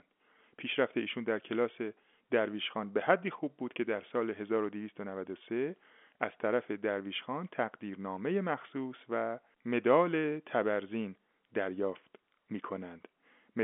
پیشرفت ایشون در کلاس درویش خان به حدی خوب بود که در سال 1293 از طرف درویش خان تقدیرنامه مخصوص و مدال تبرزین دریافت می